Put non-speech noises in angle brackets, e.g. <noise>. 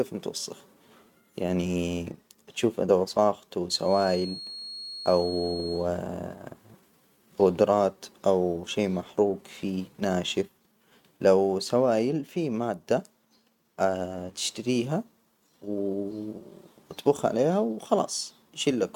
كيف متوسخ، يعني تشوف إذا وساخته سوائل أو <hesitation> بودرات أو شي محروج فيه ناشف، لو سوائل فيه مادة <hesitation> تشتريها وأطبخ عليها وخلاص يشيلك